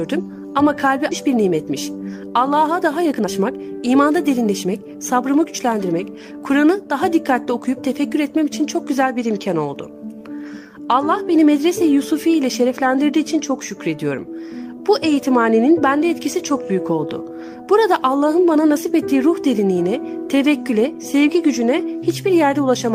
ama kalbi müthiş bir nimetmiş. Allah'a daha yakınlaşmak, imanda derinleşmek, sabrımı güçlendirmek, Kur'an'ı daha dikkatli okuyup tefekkür etmem için çok güzel bir imkan oldu. Allah beni medrese Yusufi ile şereflendirdiği için çok şükrediyorum. Bu eğitimhanenin bende etkisi çok büyük oldu. Burada Allah'ın bana nasip ettiği ruh derinliğine, tevekküle, sevgi gücüne hiçbir yerde ulaşamazdım